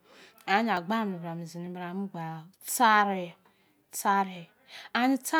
mẹ ani a abo mini bra me a zini bra a mu gbagba tari tari ani